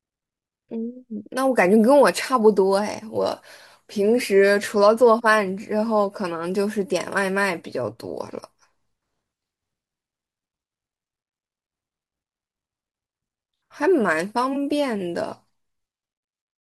嗯，那我感觉跟我差不多哎，我平时除了做饭之后，可能就是点外卖比较多了。还蛮方便的。